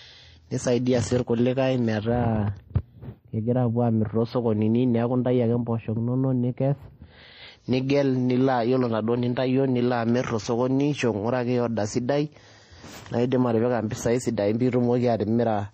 tiang'.nisaidia si irkulikae metaa kegira aapuo aamir tosokonini, neeku intayu ake mposho inono nikes. nigel, ore inaduoo nintayio, nilo amir tosokoni ashu inguraki order sidai, naidim atipika mpisai sidain, naidim atipika,